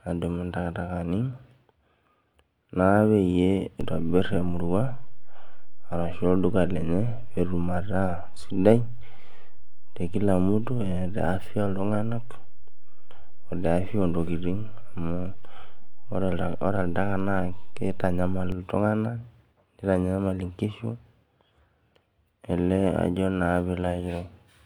adumu ntakatakani naa peyiebitobir emurua ashu olduka lenye petum ataa sidai tebafya oltunganak na kitanyamal ltunganak nitanyamal nkishu ajo na pilo ayiolou